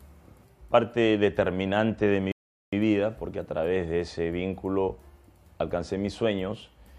Parte determinante de mi vida, porque a través de ese vínculo alcancé mis sueños